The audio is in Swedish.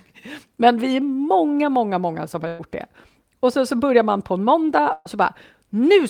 men vi är många, många, många som har gjort det. Och så, så börjar man på en måndag och så bara, nu